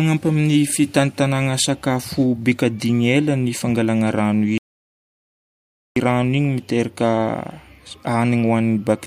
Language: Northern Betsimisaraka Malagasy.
Magnampy amin'ny fitantagnàna sakafo beky hahadigny ela ny fangalana rano i rano igny miteraka hanigny ho an'ny